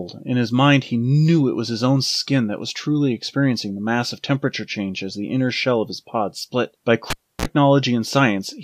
In his mind, he knew it was his own skin that was truly experiencing the massive temperature change as the inner shell of his pod split. By cruel technology and science,